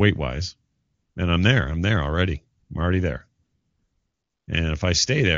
wise. And I'm there. I'm there already. I'm already there. And if I stay